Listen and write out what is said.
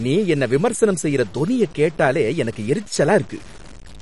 நீ என்ன விமர்சனம் செய்யற தொனிய கேட்டாலே எனக்கு எரிச்சலா இருக்கு.